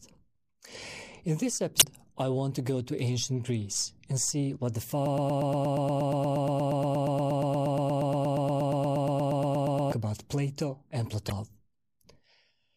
In this episode, I want to go to ancient Greece and see what the father about Plato and Platonic love.